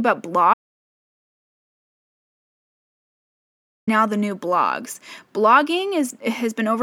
about blogs. now the new blogs. Blogging is has been